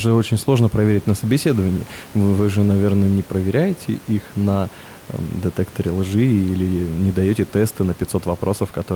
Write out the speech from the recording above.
же очень сложно проверить на собеседовании. Вы, вы же, наверное, не проверяете их на э, детекторе лжи или не даете тесты на 500 вопросов, которые